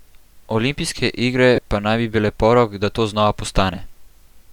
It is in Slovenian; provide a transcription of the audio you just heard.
Olimpijske igre pa naj bi bile porok, da to znova postane.